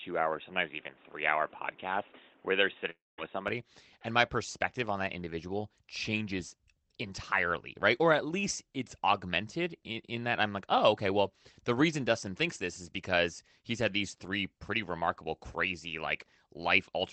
two hour, sometimes even three hour podcasts where they're sitting with somebody. And my perspective on that individual changes entirely, right? Or at least it's augmented in, in, that I'm like, oh, okay, well, the reason Dustin thinks this is because he's had these three pretty remarkable, crazy, like life altering